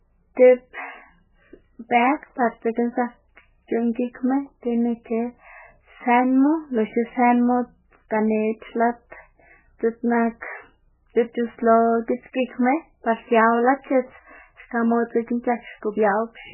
tib bëg par dzekna zak gioꞌn gikma tiene ke sënmu loxna sënmu ganeꞌc̲h̲ lad diꞌt nak diꞌt c̲h̲uslo gitsgikma par siawu lad x̱its, xka mod dzekna c̲h̲ak xgobiaꞌwu